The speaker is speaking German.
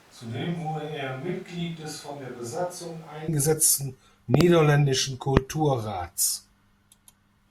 Zudem wurde er Mitglied des von der Besatzung eingesetzten Niederländischen Kulturrats.